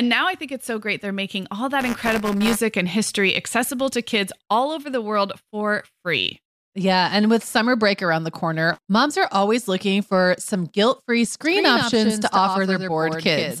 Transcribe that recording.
And now I think it's so great they're making all that incredible music and history accessible to kids all over the world for free. Yeah, and with summer break around the corner, moms are always looking for some guilt free screen options to offer their bored kids.